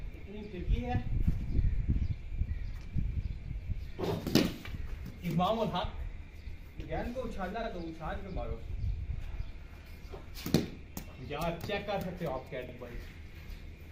इतनी ट्रिकी है. इमाम और हक गेंद को उछालना तो उछाल के मारो यार चेक कर सकते हो आप कैट बॉल